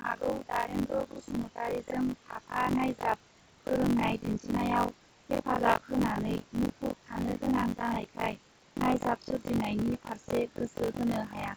हागौ दारेंद्र बसुमतारीजों थाफा नायजाब फोरोंनाय दिन्थिनायाव हेफाजाब होनानै मुखुब थानो गोनां जानायखाय नायजाब सोरजिनायनि फारसे गोसो होनो हायाखै.